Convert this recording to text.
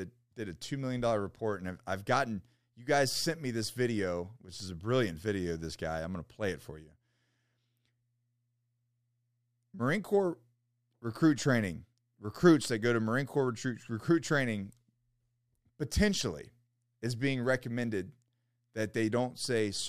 that did a two million dollar report, and I've, I've gotten you guys sent me this video, which is a brilliant video. This guy, I'm going to play it for you. Marine Corps recruit training recruits that go to Marine Corps recruit, recruit training potentially is being recommended that they don't say